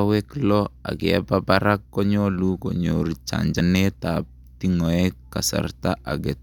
arowek loo akeba barak konyalu konyor chanchanet ab tingoek kasarta